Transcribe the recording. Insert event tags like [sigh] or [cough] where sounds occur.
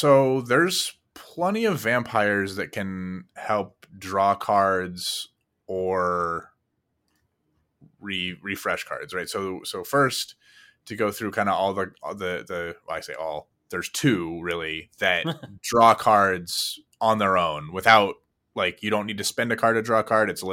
so there's plenty of vampires that can help draw cards or re- refresh cards, right? So so first to go through kind of all the all the the well, I say all there's two really that [laughs] draw cards on their own without like you don't need to spend a card to draw a card. It's